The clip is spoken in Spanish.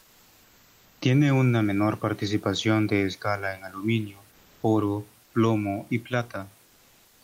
Tiene una menor participación de escala en aluminio, oro, plomo y plata.